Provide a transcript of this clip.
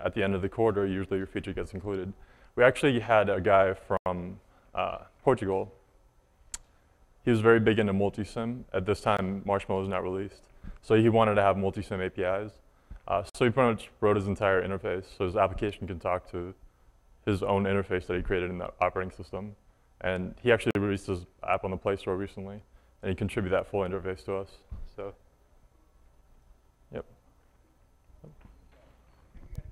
at the end of the quarter, usually your feature gets included. We actually had a guy from uh, Portugal he was very big into multi-sim. At this time, Marshmallow was not released. So he wanted to have multi-sim APIs. Uh, so he pretty much wrote his entire interface so his application can talk to his own interface that he created in the operating system. And he actually released his app on the Play Store recently, and he contributed that full interface to us. So, yep.